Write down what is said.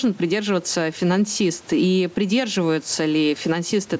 придерживаться финансист? И придерживаются ли финансисты